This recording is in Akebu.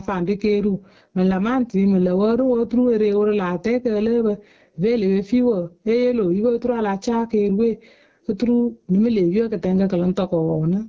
faŋ rǝ keeru mɨŋ lä maŋtɩ mɨŋ lǝ̈ wǝ ri wǝ oturu e re wǝ rǝ lä atɛɛkǝ ǝ lǝ́ǝ pǝ. Ve e le pe fii wǝǝ, e yee lö oyupǝ oturu a la caa keeriwe oturu nɨ mɨ lë epipǝ kɨtɛŋkǝ kɨ lɨŋ tɨ kɨ wʊ nɨ.